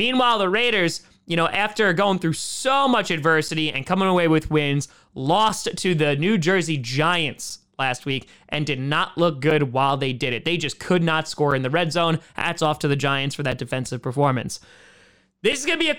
Meanwhile, the Raiders you know, after going through so much adversity and coming away with wins, lost to the New Jersey Giants last week and did not look good while they did it. They just could not score in the red zone. Hats off to the Giants for that defensive performance. This is going to be a